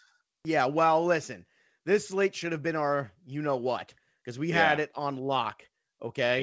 Yeah. Well, listen, this slate should have been our you know what because we yeah. had it on lock. Okay.